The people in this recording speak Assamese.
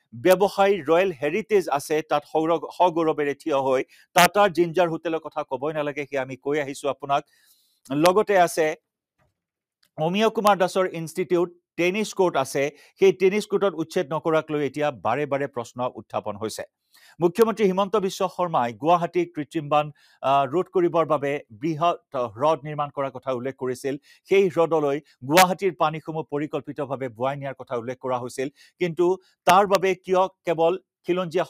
ব্যৱসায়ী ৰয়েল হেৰিটেজ আছে তাত সৌৰ সগৌৰৱেৰে থিয় হৈ টাটাৰ জিঞ্জাৰ হোটেলৰ কথা ক'বই নালাগে সেয়া আমি কৈ আহিছোঁ আপোনাক লগতে আছে অমিয় কুমাৰ দাসৰ ইনষ্টিটিউট টেনিছ কোৰ্ট আছে সেই টেনিছ কোৰ্টত উচ্ছেদ নকৰাক লৈ এতিয়া বাৰে বাৰে প্ৰশ্ন উত্থাপন হৈছে মুখ্যমন্ত্ৰী হিমন্ত বিশ্ব শৰ্মাই গুৱাহাটী কৃত্ৰিম বান ৰোধ কৰিবৰ বাবে বৃহৎ হ্ৰদ নিৰ্মাণ কৰাৰ কথা উল্লেখ কৰিছিল সেই হ্ৰদলৈ গুৱাহাটীৰ পানীসমূহ পৰিকল্পিতভাৱে বোৱাই নিয়াৰ কথা উল্লেখ কৰা হৈছিল কিন্তু তাৰ বাবে কিয় কেৱল খিলঞ্জীয়াসকলক